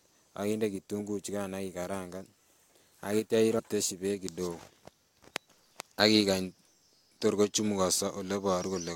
ak inde kitunguik chukan ak ikarangan ak itya irongyi itesyi beek kidogo ak ikany tor kochumukonso oleboru kole